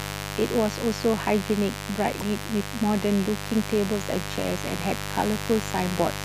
IT was also hygienic brightly lit with modern looking tables and chairs and had colourful signboards